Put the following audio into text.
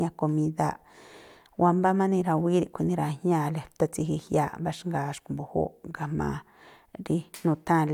komídáa̱ꞌ. Wámbá má nirawíí ríꞌkhui̱, nirajñáa̱le, athatsijijiaaꞌ mbáxngaa xkui̱ mbu̱júúꞌ ga̱jma̱a rí nutháa̱n